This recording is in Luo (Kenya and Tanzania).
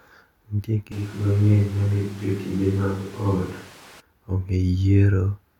Nitie gik mang`eny mamiyo jotije mag ot onge yiero